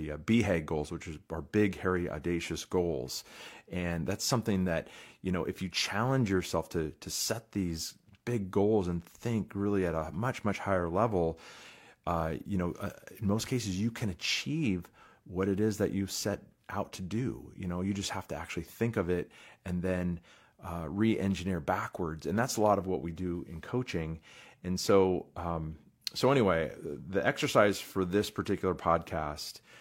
the uh, BHAG goals, which is, are big, hairy, audacious goals, and that's something that you know if you challenge yourself to to set these big goals and think really at a much much higher level, uh, you know, uh, in most cases you can achieve what it is that you set out to do. You know, you just have to actually think of it and then. Uh, re-engineer backwards and that's a lot of what we do in coaching and so um, so anyway, the exercise for this particular podcast,